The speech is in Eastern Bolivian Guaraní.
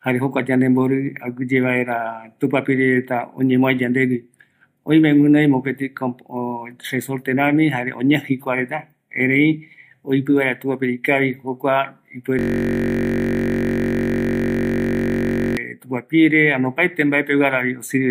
jare jokua yande mbori, aguiye vaera tupapire reta oñemoai yandegui, oime guinoi mopeti komo resorte ramii jare oñejii kua reta erei, erei oipi v aera tupapire ikavi jokua opaetre mbae peguravi osirive